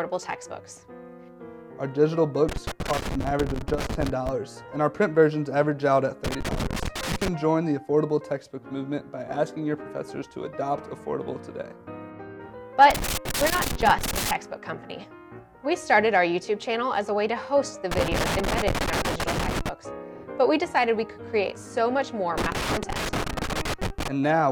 textbooks. Our digital books cost an average of just $10, and our print versions average out at $30. You can join the affordable textbook movement by asking your professors to adopt affordable today. But we're not just a textbook company. We started our YouTube channel as a way to host the videos embedded in our digital textbooks, but we decided we could create so much more math content. And now